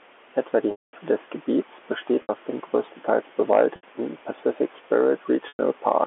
Etwa die Hälfte des Gebiets besteht aus dem größtenteils bewaldeten Pacific Spirit Regional Park.